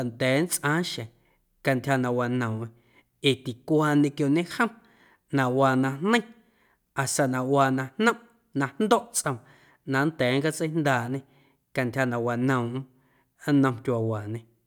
xocanda̱a̱ nntsꞌaaⁿ xjeⁿ cantyja na wanoomꞌm ee ticuaa ñequioñe jom na waa na jneiⁿ hasta na waa na jnomꞌ na jndo̱ꞌ tsꞌoom na nnda̱a̱ nncjaatseijndaaꞌñê cantyja na wanoomꞌm nnom tyuaawaañe.